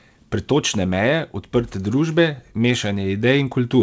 Pretočne meje, odprte družbe, mešanje idej in kultur?